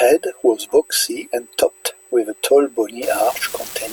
head was boxy and topped with a tall bony arch containing